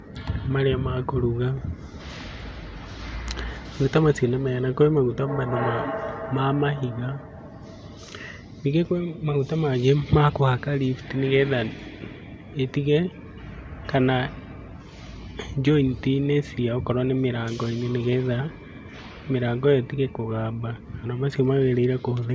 marĩa makũruga, maguta macio nĩ mega, na kwĩ maguta bado ma ma mahiga. Ningĩ kwĩ maguta mangĩ ma kũhaka lift nĩgetha ĩtige, kana joint -inĩ cĩayo akorwo nĩ mĩrango-inĩ nĩgetha mĩrango ĩyo ĩtige kũgamba, ona macio magĩrĩire kũhũthĩka